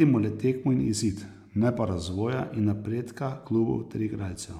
Vidimo le tekmo in izid, ne pa razvoja in napredka klubov ter igralcev.